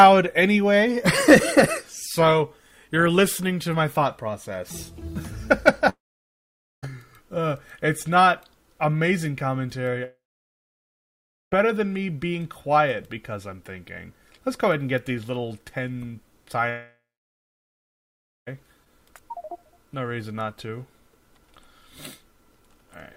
loud anyway. so you're listening to my thought process. uh, it's not amazing commentary, better than me being quiet because I'm thinking. Let's go ahead and get these little 10 science way. No reason not to. Alright.